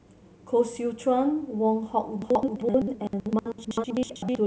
Koh Seow Chuan Wong Hock Boon and Munshi